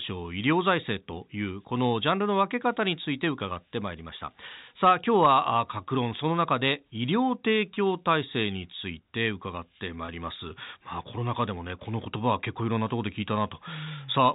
障、医療財政という、このジャンルの分け方について伺ってまいりました。さあ、今日は各論、その中で医療提供体制について伺ってまいります。まあ、コロナ禍でもね、この言葉は結構いろんなところで聞いたなと。さ